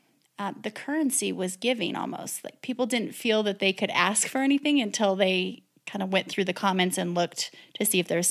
uh, the currency was giving almost. Like people didn't feel that they could ask for anything until they kind of went through the comments and looked to see if there was